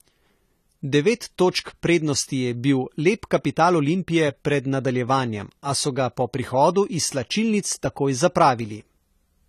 Devet točk prednosti je bil lep kapital Olimpije pred nadaljevanjem, a so ga po prihodu iz slačilnic takoj zapravili.